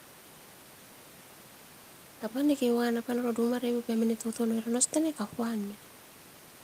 apaneke wan mine toton os tanai kapuan,